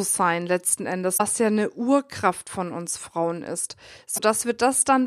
sein letzten Endes, was ja eine Urkraft von uns Frauen ist, sodass wir das dann